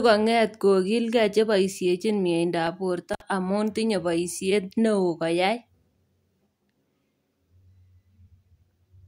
kong�eet kokile ke cheboisyechin myeyindaab boorto amu tinye bayisyeet neo koyaai